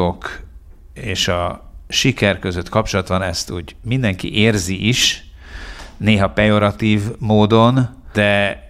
és a siker között kapcsolat van, ezt úgy mindenki érzi is, néha pejoratív módon, de